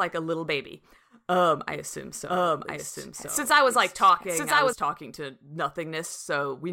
like a little baby. Um, I assume so, at least. Since I was like talking, I was talking to nothingness, so we